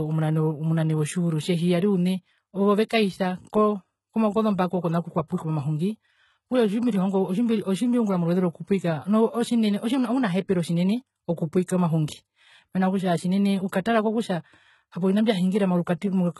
omunane wotjihuro tjehi yari une owo vekaisa kozombako kona kukwapwikwa omahungi okutja otjimbirihonga otjimbiungura moruveze rokupwika nu otjine ounahepero tjinene okupwika omahungi mena rokutja tjinene ukatara kokutja hapo ovina mbiahingira morukapita